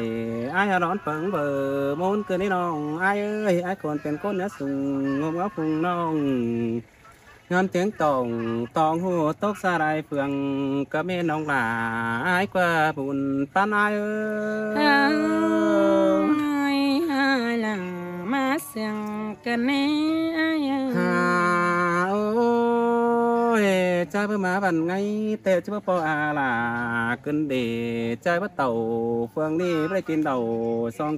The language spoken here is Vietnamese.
ai hà đón phẳng bờ môn cứ đi nong ai ơi ai còn tên con nữa sùng ngôm óc cùng nong ngân tiếng tổng tòng hồ tốc xa đại phường cấm mê nong là ai qua bùn tan ai ơi ai là má sang cái này hề cha bơ má bàn ngay tệ chứ bơ po à là cân để cha bơ tàu phương đi bơ chín đầu song